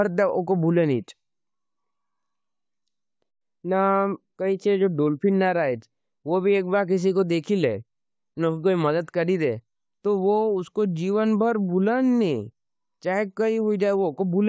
ता उको भुलनेथ ना कही छे। जो डोलफिन ना रहेथ वो भी एक बाद किसी को देखिले नो कोई मजद करी दे। तो उसको जीवन भर भुलन नहीं चाहे कही हो जाए उको भुलन